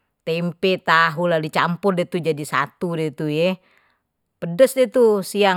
tempe tahu lalu dicampur itu jadi satu deh tu ye pedes deh, siang